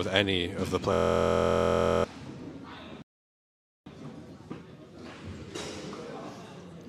with any of the players